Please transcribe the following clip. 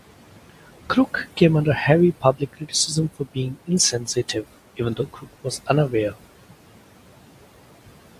Kruk came under heavy public criticism for being insensitive, even though Kruk was unaware.